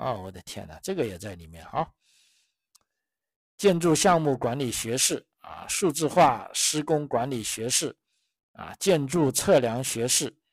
啊，我的天哪，这个也在里面哈，建筑项目管理学士。啊，数字化施工管理学士，啊，建筑测量学士，